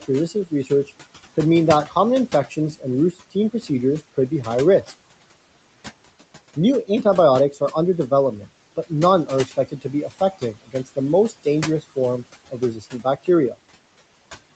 resistance research could mean that common infections and routine procedures could be high risk. New antibiotics are under development, but none are expected to be effective against the most dangerous form of resistant bacteria.